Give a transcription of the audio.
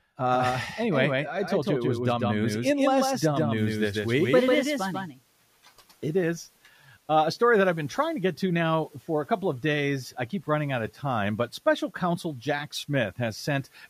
Uh, anyway, I told you it was dumb news, in less dumb news this week. But it is funny. It is. Uh, a story that I've been trying to get to now for a couple of days. I keep running out of time, but special counsel Jack Smith has sent